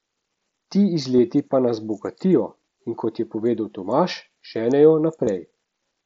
Ti izleti pa nas bogatijo, in kot je povedal Tomaž, ženejo naprej.